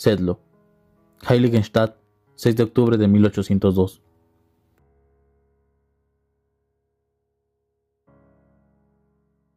Sedlo. Heiligenstadt, 6 de octubre de 1802.